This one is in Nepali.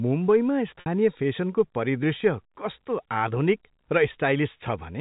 मुम्बईमा स्थानीय फेसनको परिदृश्य कस्तो आधुनिक र स्टाइलिस छ